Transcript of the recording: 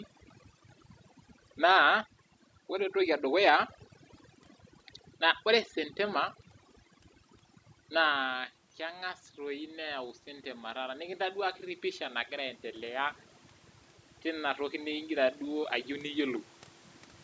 , naa wore entoki edukuya ,naa wore sentema naa kegas doi neyau sentema taata, nikintoduaki pisha nagira aendelea tina toki nigira duo ayeu niyolou.